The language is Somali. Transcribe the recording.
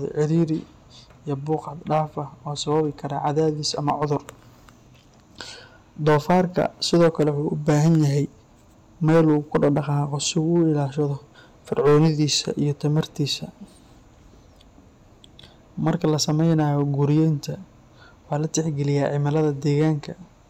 ciriiri iyo buuq xad dhaaf ah oo sababi kara cadaadis ama cudur. Dofarka sidoo kale wuxuu u baahan yahay meel uu ku dhaqdhaqaaqo si uu u ilaashado firfircoonidiisa iyo tamartiisa. Marka la sameynayo guryeynta, waxaa la tixgeliyaa cimilada deegaanka,